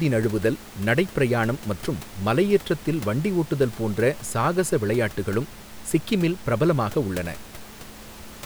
நழுவுதல், நடைப் பிரயாணம் மற்றும் மலையேற்றத்தில் வண்டி ஓட்டுதல் போன்ற சாகச விளையாட்டுகளும் சிக்கிமில் பிரபலமாக உள்ளன.